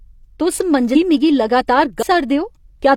तुस मंजला मिगी लगातार दस्सा 'रदे ओ। क्या